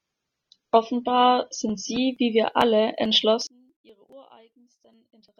Offenbar sind sie, wie wir alle, entschlossen, ihre ureigensten Interessen